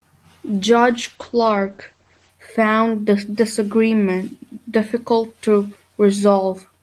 Judge Clark found this disagreement difficult to resolve.